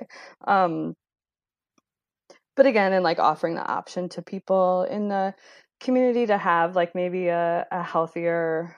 Um, but again, and like offering the option to people in the community to have like maybe a, a healthier